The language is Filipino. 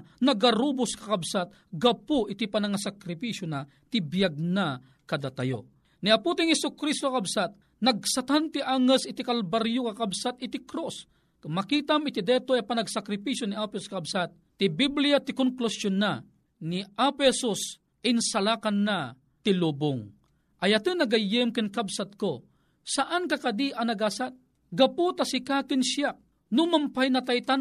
nagarubos kakabsat, gapo iti panangasakripisyo na, ti biyag na kadatayo. Ni aputing Iso Kristo kabsat, Nagsatan ti angas iti kalbaryo kakabsat iti cross. Makitam iti deto ay panagsakripisyo ni Apes kabsat. Ti Biblia ti konklusyon na ni Apesos insalakan na ti lubong. Ayato nagayem ken kabsat ko, saan kakadi anagasat? Gapu ta si kakin siya, numampay na taytan